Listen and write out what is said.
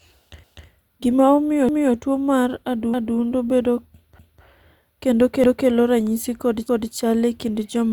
gima omiyo tuo mar adundo bedo kendo kelo ranyisi kod chal e kind joma